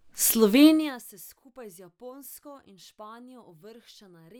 Slovenija se skupaj z Japonsko in Španijo uvršča na